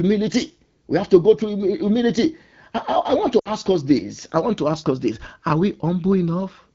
humility. We have to go through humility. I, I, I want to ask us this. I want to ask us this. Are we humble enough?